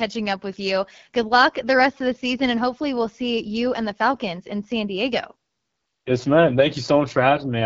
catching up with you. Good luck the rest of the season, and hopefully, we'll see you and the Falcons in San Diego. Yes, ma'am. Thank you so much for having me. I